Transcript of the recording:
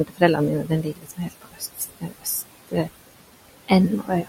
til foreldrene mine, den ligger liksom helt på østs østenden av øya.